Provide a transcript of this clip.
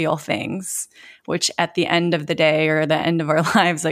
things, which at the end of the day or the end of our lives, like,